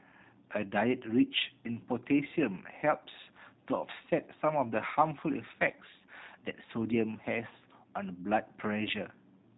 a diet rich in potassium helps to offset some of the harmful effects that sodium has on blood pressure